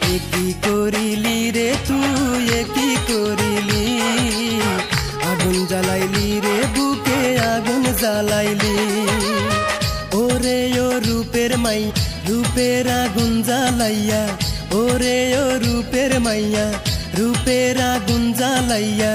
একই করিলি রে তুই একই করিলি আগুন জ্বালাইলি রে বুকে আগুন জ্বালাইলি ওরে ও রূপের মাইয়া রূপের আগুন জ্বালাইয়া ওরে ও রূপের মাইয়া রূপের আগুন জ্বালাইয়া